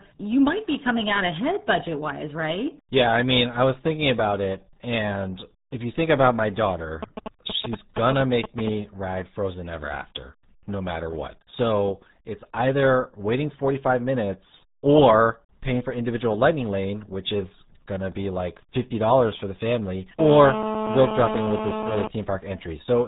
you might be coming out ahead budget wise, right? Yeah, I mean, I was thinking about it. And if you think about my daughter, she's gonna make me ride Frozen Ever After no matter what. So it's either waiting 45 minutes or paying for individual lightning lane, which is going to be like $50 for the family, or rope dropping with this early theme park entry. So